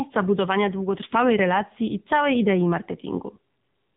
budowania długotrwałej relacji i całej idei marketingu.